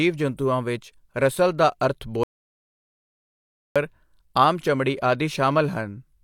ਜੰਤੂਆਂ ਵਿੱਚ ਰਸਲ ਦਾ ਅਰਥ ਆਮ ਚਮੜੀ ਆਦਿ ਸ਼ਾਮਲ ਹਨ।